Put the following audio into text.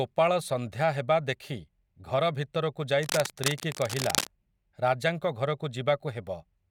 ଗୋପାଳ ସଂନ୍ଧ୍ୟା ହେବା ଦେଖି ଘର ଭିତରକୁ ଯାଇ ତା' ସ୍ତ୍ରୀକି କହିଲା, ରାଜାଙ୍କ ଘରକୁ ଯିବାକୁ ହେବ,